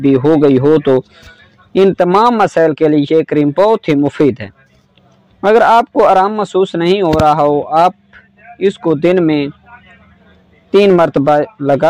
भी हो गई हो तो इन तमाम मसाइल के लिए ये क्रीम बहुत ही मुफीद है अगर आपको आराम महसूस नहीं हो रहा हो आप इसको दिन में तीन मरतबा लगा